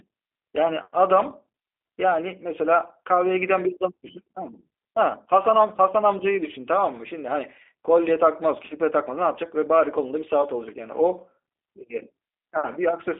yani adam yani mesela kahveye giden bir adam düşün tamam mı? Ha, Hasan am Hasan amcayı düşün tamam mı? Şimdi hani kolye takmaz, küpe takmaz ne yapacak ve bari kolunda bir saat olacak yani. O e, ha, bir aksesuar